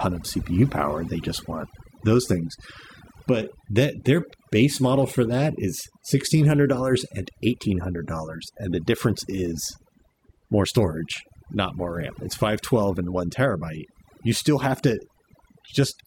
ton of CPU power. They just want those things. But that their base model for that is $1,600 and $1,800. And the difference is more storage, not more RAM. It's 512 and one terabyte you still have to just